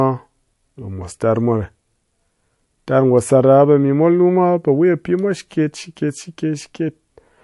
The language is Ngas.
ɗo mwos tar mwa ɗi, tar ngo sar ɗa ɓe mi mwalnumwa po we kɨ pi mwa shiket shiket shiket shiket